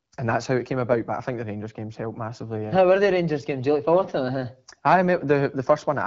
and that's how it came about. But I think the Rangers games helped massively. Yeah. How were the Rangers games? Do you look forward to them? I met the the first one at